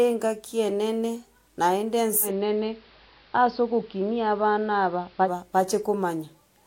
engaki enene naende ensemo enene ase ogokinia abana aba bache komanya.